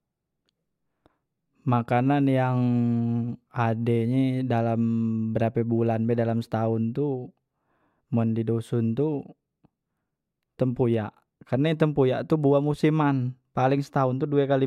makanan yang adenye dalam berape bulan be dalam setahun tu men di duson tu tempuyak, karne tempuyak tu buah musiman paleng setahun tu due kali